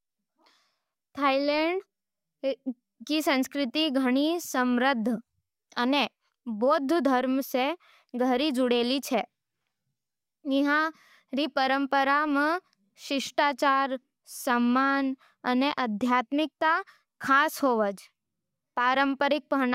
थाईलैंड रो संस्कृति घणो समृद्ध अने बौद्ध धर्म सै गहरी जुड़ेली छे। इहाँ री परंपरावां में शिष्टाचार, सम्मान अने आध्यात्मिकता खास होवज। पारंपरिक